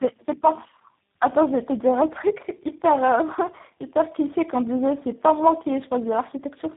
c'est c'est pas. Attends, je vais te dire un truc hyper, euh, hyper cliché qu'on disait, c'est pas moi qui ai choisi l'architecture,